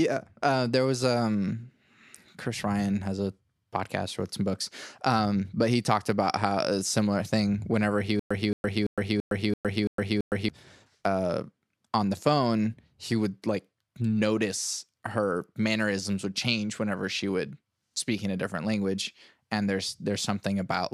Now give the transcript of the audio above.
Yeah, uh, there was um, Chris Ryan has a podcast, wrote some books, um, but he talked about how a similar thing. Whenever he uh, on the phone, he would like notice her mannerisms would change whenever she would speak in a different language, and there's there's something about